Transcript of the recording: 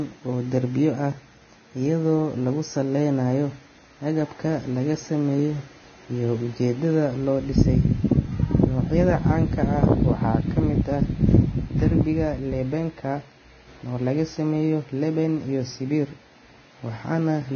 oo darbiyo ah iyadoo lagu salaynayo agabka laga sameeyo iyo ujeedada loo dhisay. Noocyada caanka ah waxaa ka mid ah darbiga lebenka oo laga sameeyo leben iyo sibir, waxaana